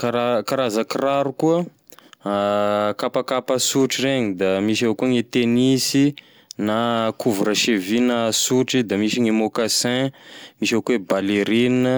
Karaza kiraro koa kapakaka sotry reny, misy avao gne tenisy na couvre cheville na sotry da misy gne moccassin, misy avao koa e ballerina,